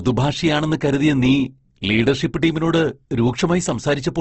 മൃദുഭാഷിയാണെന്ന് കരുതിയ നീ ലീഡർഷിപ്പ് ടീമിനോട് രൂക്ഷമായി സംസാരിച്ചപ്പോൾ